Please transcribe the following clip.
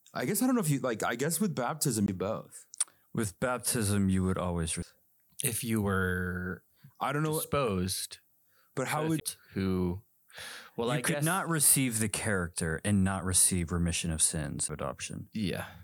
I guess I don't know if you like. I guess with baptism, receive both. With baptism, you would always If you were, I don't know, exposed. But how but would who. Well, you I could guess, not receive the character and not receive remission of sins adoption. Yeah,